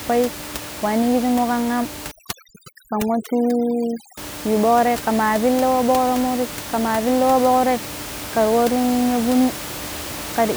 gappai wani kijimoi kan aam kan watu yu yu boƙrai kama pille ka boƙrai mo r kama pille ɓoƙrai ka warun ya vuni kara